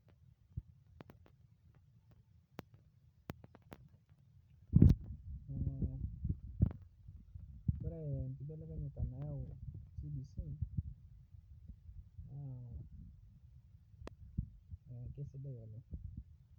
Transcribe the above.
Kore kibelekenyata nayau cbc naa keisidai woleng